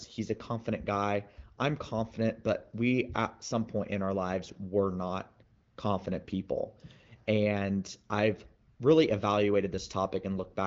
he's a confident guy. I'm confident, but we at some point in our lives were not confident people. And I've really evaluated this topic and looked